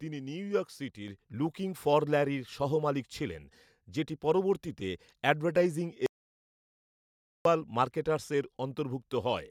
তিনি New York সিটির "লুকিংফরল্যারির সহ মালিক ছিলেন, যেটি পরবর্তীতে অ্যাডভার্টাইসিং গ্লোবাল মার্কেটার্সের অন্তর্ভুক্ত হয়